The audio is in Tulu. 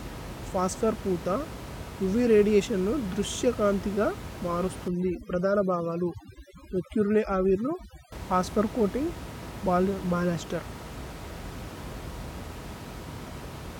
ഫോസ്ഫോര് പൂഥ ഉവ് രദിഅതിഓന്നു। ദ്രുശ്യ കാന്തിഗ മാരുസുന്ധി പ്രദന ബഗലു। മേര്ചുര്യ് അവിര്ലു ഫോസ്ഫോര് ചോഅതിന്ഗ് ബിലുസ്തേര്।